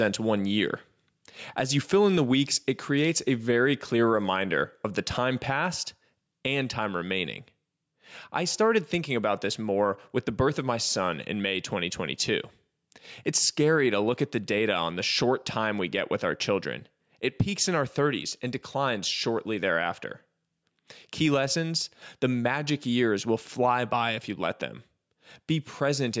one year. As you fill in the weeks, it creates a very clear reminder of the time past and time remaining. I started thinking about this more with the birth of my son in May 2022. It's scary to look at the data on the short time we get with our children it peaks in our 30s and declines shortly thereafter. Key lessons the magic years will fly by if you let them. Be present